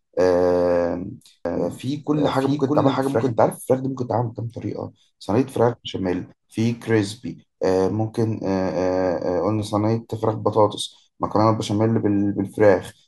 آه، آه، في كل حاجه ممكن تتعمل بفراخ انت عارف الفراخ دي ممكن تتعمل بكام طريقه صينيه فراخ بشاميل في كريسبي آه، ممكن آه، آه، آه، قلنا صينيه فراخ بطاطس مكرونه بشاميل بال- بالفراخ